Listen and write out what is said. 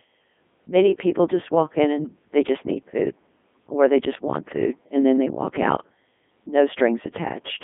Many people just walk in and they just need food or they just want food and then they walk out, no strings attached.